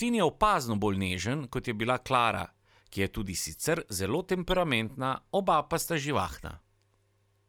Martin je opazno bolj nežen, kot je bila Klara, ki je tudi sicer zelo temperamentna, oba pa sta živahna.